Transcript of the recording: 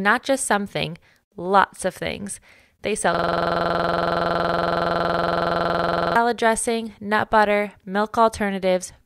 not just something, lots of things. They sell salad dressing, nut butter, milk alternatives,